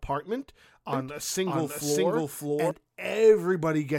apartment on a single floor, and everybody gets